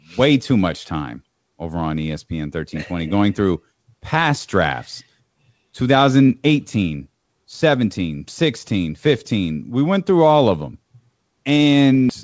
way too much time over on ESPN 1320 going through past drafts 2018, 17, 16, 15. We went through all of them. And